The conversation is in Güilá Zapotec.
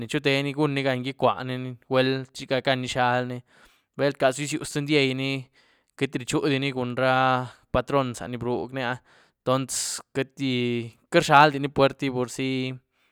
ni chuteni gun ni gan icuwani ni gwel te chi gac´gan izhaelni. Bel rcazu izyu ztïé ndiei ni queity richudini cun ra patron zani brug´ni áh entons queity-queity rzhialdini pwert´gi porzi